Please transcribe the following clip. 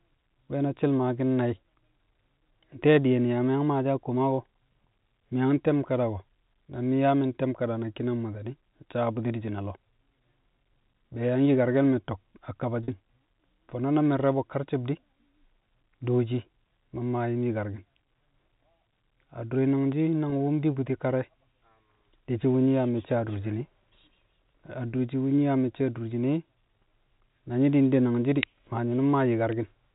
nwẹ na she̱l maaki̱n nai̱, nte̱e̱ di̱ye̱n yaa mi̱ yang maashi̱ a kam koma ko̱? Mi̱ yang te̱m kada ko̱? Na mi̱ nyaa mi̱ nte̱m kada na ki̱na mmwata di̱, nsaabu̱ti̱ di̱shi̱n a lo̱o̱ be̱e̱ yang yi̱karke̱l me̱ to̱k a kabashi̱n. Fo̱no̱ na mi̱ nre̱b o̱ karci̱b di̱, dooshi ma mmaa yu̱m yi̱karki̱n. Adure nangshi̱ nang wu̱ de bu̱ti̱ kar e̱ di̱shi̱ wu̱ nyi̱ yaa me̱cce̱ adurshin e. Adurshin wu̱ nyi̱ yaa me̱cce̱ adurshin e, na nyi̱ nde nangshi̱ di̱, maa nyi̱nu̱m maa yi̱karki̱n.